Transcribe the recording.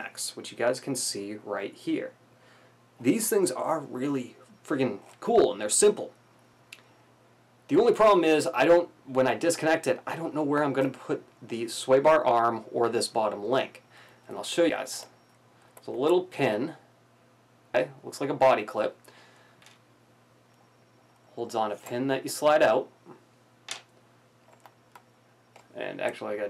which you guys can see right here. These things are really freaking cool and they're simple. The only problem is I don't, when I disconnect it, I don't know where I'm going to put the sway bar arm or this bottom link. And I'll show you guys. It's a little pin, okay, looks like a body clip. Holds on a pin that you slide out. And actually I gotta